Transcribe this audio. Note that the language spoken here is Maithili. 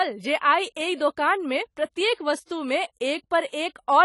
जे आइ एहि दोकान में प्रत्येक वस्तु में एक पर एक और